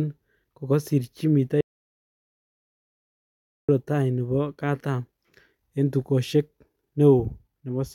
kokosirch mitaishek murot tai nepo katam en tukoshek neo nepo